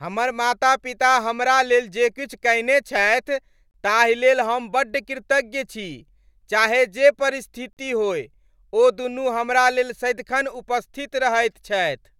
हमर माता पिता हमरा लेल जे किछु कयने छथि ताहि लेल हम बड्ड कृतज्ञ छी। चाहे जे परिस्थिति होय ओदुनू हमरा लेल सदिखन उपस्थित रहैत छथि।